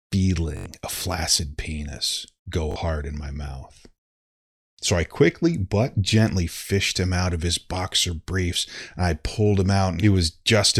feeling a flaccid penis go hard in my mouth. So I quickly but gently fished him out of his boxer briefs and I pulled him out, and he was just